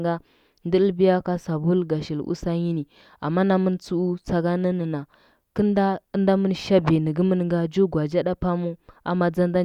na ɗɚlbiya ka sabul ga shil usanyi ni amma namɚn tsɚu sakanɚnnɚna gɚlnda ɚnda mɚn shabiya nɚgɚmɚn ga cho gwaa ja ɗa pamu amadza nda